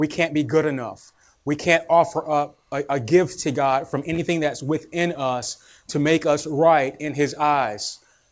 We can't be good enough. We can't offer up a, a gift to God from anything that's within us to make us right in His eyes.